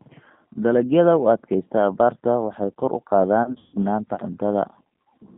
Dalagyada u adkaysta abaarta waxay kor u qaadaan sugnaanta cuntada.